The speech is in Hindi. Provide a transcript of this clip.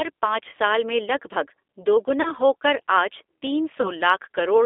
पाँच साल में लगभग दोगुना होकर आज तीन सौ लाख करोड़